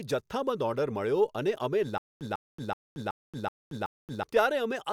જથ્થાબંધ ઓર્ડર મળ્યો અને અમે ત્યારે અમે